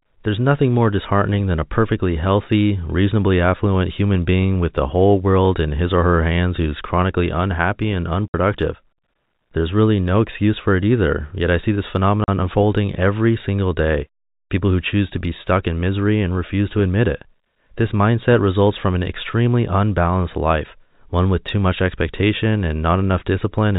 There's nothing more disheartening than a perfectly healthy, reasonably affluent human being with the whole world in his or her hands who's chronically unhappy and unproductive. There's really no excuse for it either, yet I see this phenomenon unfolding every single day. People who choose to be stuck in misery and refuse to admit it. This mindset results from an extremely unbalanced life, one with too much expectation and not enough discipline